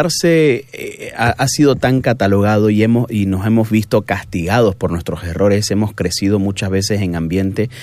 equivocarse eh, ha, ha, sido tan catalogado y, hemos, y nos hemos visto castigados por nuestros errores. Hemos crecido muchas veces en ambientes